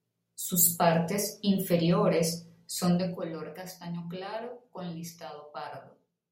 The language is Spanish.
Sus partes inferiores son de color castaño claro con listado pardo.